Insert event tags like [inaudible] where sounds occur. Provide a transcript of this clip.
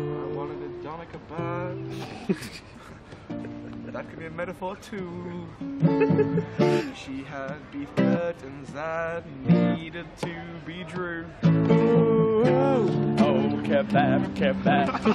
wanted a doner kebab. [laughs] that could be a metaphor too. [laughs] she had beef curtains that needed to be drew. Oh, kebab, kebab,